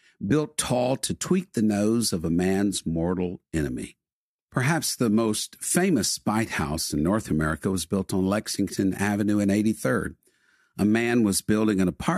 built tall to tweak the nose of a man's mortal enemy. Perhaps the most famous spite house in North America was built on Lexington Avenue and 83rd. A man was building an apartment